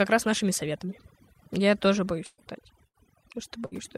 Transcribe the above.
как раз нашими советами. Я тоже боюсь летать. Я что боюсь, что